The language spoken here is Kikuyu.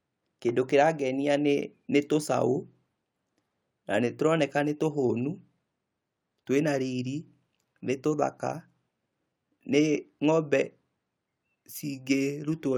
Kĩndũ kĩrangenia nĩ tũcaũ, na nĩ tũroneka nĩ tũhũnu, twĩna riri , nĩ tũthaka, nĩ ngombe cingĩrutwo